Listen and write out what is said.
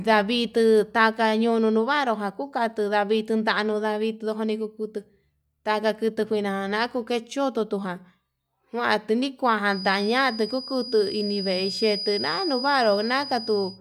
Ndavitu tukata ñonro novaru ndavitu, ndanuu ndavitu ndanuu kukutu ndana kuku kuinana nduke'e choto tuján njuantu nikuajan taña'a, tu'u kukutu ini veix ndetuu na'a nuvaru nakatu